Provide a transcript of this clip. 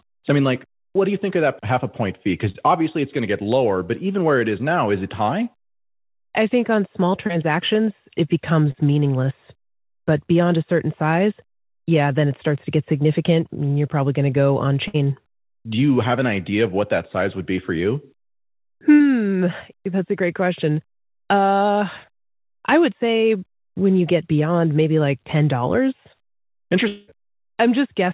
so i mean like what do you think of that half a point fee because obviously it's going to get lower but even where it is now is it high i think on small transactions it becomes meaningless but beyond a certain size yeah, then it starts to get significant. I mean, you're probably going to go on chain. Do you have an idea of what that size would be for you? Hmm, that's a great question. Uh, I would say when you get beyond maybe like $10. Interesting. I'm just